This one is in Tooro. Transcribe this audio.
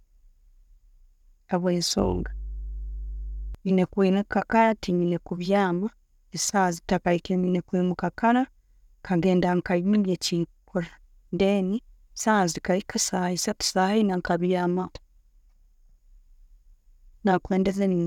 habwesonga, nina kwemuka kara, tinina kubyama esaaha zitakahikire, nina kwimuka kara, nkagenda nkabingya echindikukora. Then saaha zihika esatu, saaha eina nkabyamaho. Nakwendeze nyimuke